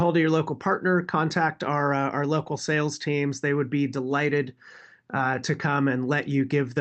hold of your local partner, contact our, uh, our local sales teams. They would be delighted uh, to come and let you give